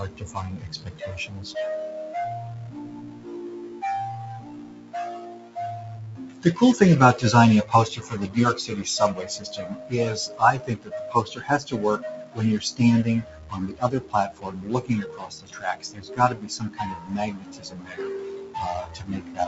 art defying expectations. The cool thing about designing a poster for the New York City subway system is I think that the poster has to work when you're standing on the other platform looking across the tracks. There's got to be some kind of magnetism there uh, to make that